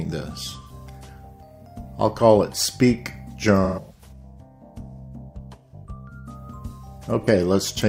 this. I'll call it Speak Journal. Okay, let's